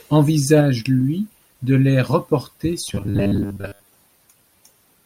envisage lui de les reporter sur l’Elbe.